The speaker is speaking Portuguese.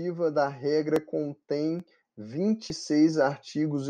da regra contém vinte e seis artigos